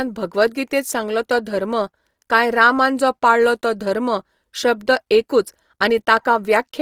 भगवत गितेंत सांगलो तो धर्म, कांय रामान जो पाळ्ळो तो धर्म शब्द एकूच आनी ताका व्याख्या